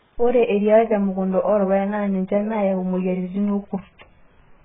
Ore eriyiaa temukundaa oorpaek naa ninche naayau moyiaritin workurt.